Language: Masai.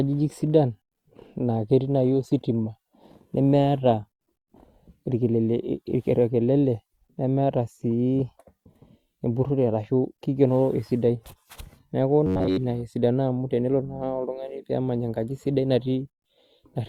inkajijik sidan, naa ketii naii ositima, nemeeta orkelele, nemeeta sii empurore arashu kikienoro esidai. Neeku naa inia esidano amu tenelotu naaji oltungani peemany enkaji sidai